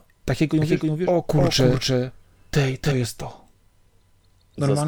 takiego i mówisz, o kurczę, tej, to jest to normalnie